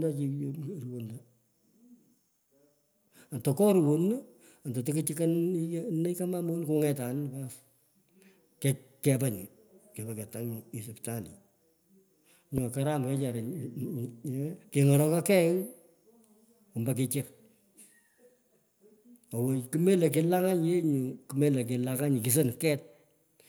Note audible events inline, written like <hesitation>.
to chihama moning. Ando katuwan ando furuchikaner kungetanın- kepaa nyu kepa ketang ngu siptali nyo haram nyu wechara <hesitation> keng'eroke kei owei kumelo kilangany, ye nyu, kumelo kilangany kison ket